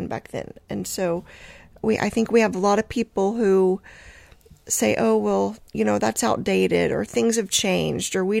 in back then. And so we I think we have a lot of people who say, "Oh, well, you know, that's outdated or things have changed or we